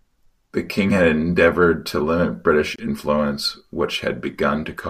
The King had endeavored to limit British influence, which had begun to